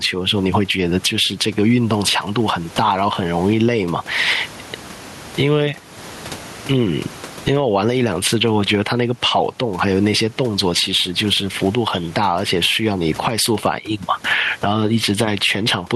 球的时候，你会觉得就是这个运动强度很大，然后很容易累嘛？因为，嗯，因为我玩了一两次之后，我觉得它那个跑动还有那些动作，其实就是幅度很大，而且需要你快速反应嘛，然后一直在全场不